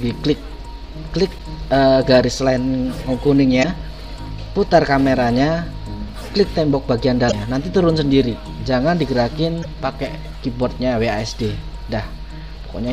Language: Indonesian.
diklik klik uh, garis line kuningnya putar kameranya klik tembok bagian dalamnya nanti turun sendiri jangan digerakin pakai keyboardnya WASD dah pokoknya